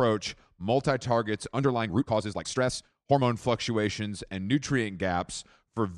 approach multi targets underlying root causes like stress, hormone fluctuations, and nutrient gaps for